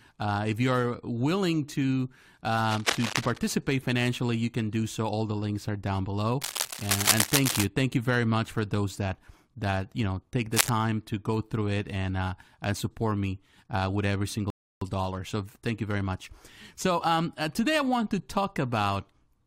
uh, if you're willing to, um, to to participate financially, you can do so. All the links are down below. And, and, thank you, thank you very much for those that that you know take the time to go through it and uh, and support me uh, with every single dollar. So thank you very much. So um, uh, today I want to talk about